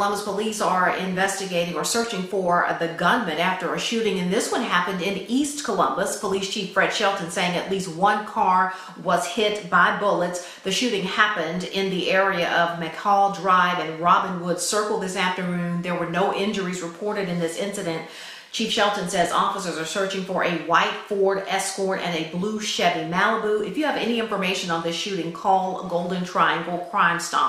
Columbus police are investigating or searching for the gunman after a shooting, and this one happened in East Columbus. Police Chief Fred Shelton saying at least one car was hit by bullets. The shooting happened in the area of McCall Drive and Robinwood Circle this afternoon. There were no injuries reported in this incident. Chief Shelton says officers are searching for a white Ford Escort and a blue Chevy Malibu. If you have any information on this shooting, call Golden Triangle Crime